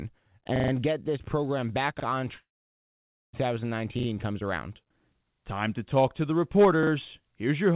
and get this program back on 2019 comes around. Time to talk to the reporters. Here's your